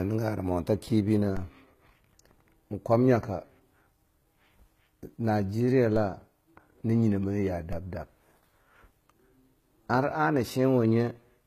niga ara mota kibi na en kwamnyaka Nigeria na nyinamah ya dab-dab ara shinwanye